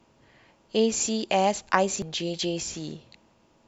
A C S I C and J J C